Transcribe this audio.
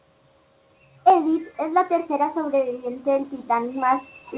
Edith es la tercera sobreviviente del Titanic más